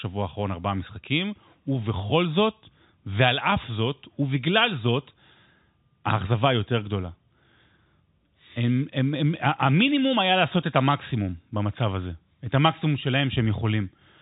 בשבוע האחרון, ארבעה משחקים, ובכל זאת, ועל אף זאת, ובגלל זאת, האכזבה יותר גדולה. הם, הם, הם, המינימום היה לעשות את המקסימום במצב הזה. את המקסימום שלהם שהם יכולים.